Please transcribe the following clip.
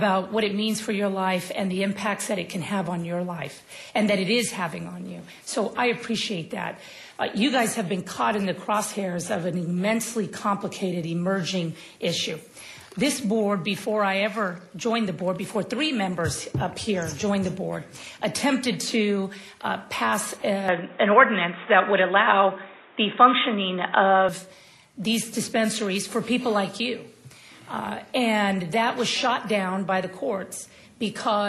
about what it means for your life and the impacts that it can have on your life and that it is having on you. So I appreciate that. Uh, you guys have been caught in the crosshairs of an immensely complicated emerging issue. This board, before I ever joined the board, before three members up here joined the board, attempted to uh, pass an ordinance that would allow the functioning of these dispensaries for people like you. Uh, and that was shot down by the courts because